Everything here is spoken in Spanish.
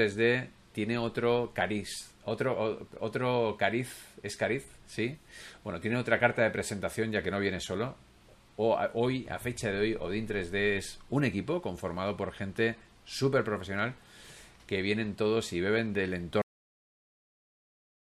3D tiene otro cariz. Otro, otro cariz, ¿es cariz? Sí. Bueno, tiene otra carta de presentación ya que no viene solo. O, hoy, a fecha de hoy, Odin 3D es un equipo conformado por gente súper profesional que vienen todos y beben del entorno videojuegos.